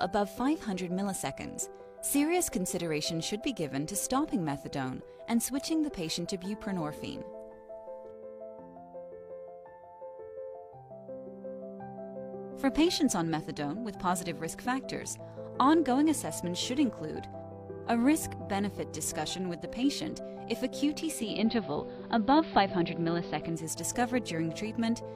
above 500 milliseconds, Serious consideration should be given to stopping methadone and switching the patient to buprenorphine. For patients on methadone with positive risk factors, ongoing assessments should include a risk-benefit discussion with the patient if a QTC interval above 500 milliseconds is discovered during treatment